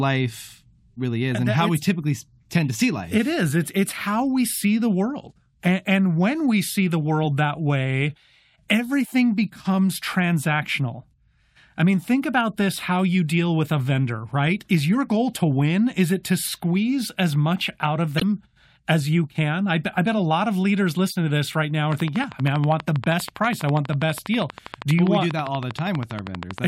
life really is and, and how we typically tend to see life. It is. It's it's how we see the world. And, and when we see the world that way, everything becomes transactional. I mean, think about this how you deal with a vendor, right? Is your goal to win? Is it to squeeze as much out of them as you can. I, I bet a lot of leaders listening to this right now are thinking, yeah, I mean, I want the best price. I want the best deal. Do you well, want... We do that all the time with our vendors.